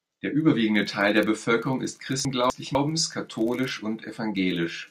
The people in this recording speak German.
Der überwiegende Teil der Bevölkerung ist christlichen Glaubens, katholisch und evangelisch.